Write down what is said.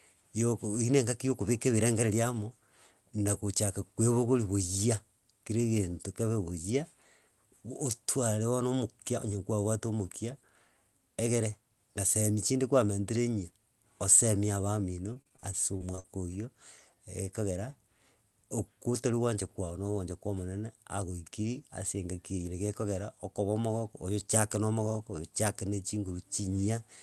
ya oko eywo na engaki ya kobeka ebirengereri amo na gochaka koebogoria buya, kera egento kebe buya ootware bono omokia onye kwabwate omokia, egere na semi chinde kwamentire enyia osemie abamino ase omwaka oywo ekogera oko otarigoancha kwago na goancha kwa omonene agoikiri ase engaki eywo re gekogera okoba omogoko oyochake na omogoko oyochake na chinguru chinyia